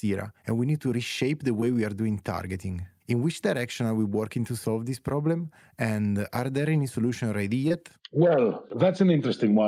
era and we need to reshape the way we are doing targeting. In which direction are we working to solve this problem? And are there any solutions ready yet? Well, that's an interesting